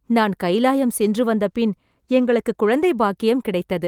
நான் கைலாயம் சென்று வந்த பின், எங்களுக்கு குழந்தை பாக்கியம் கிடைத்தது.